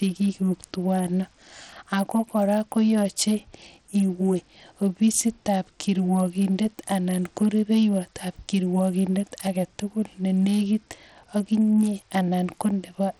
sigikuk tuwano, ako kora koyache iwe oi ofisitab kirwokindet anan ko ripeiwotab kirwkindet age tugul ne negit ak inye anan ko nibo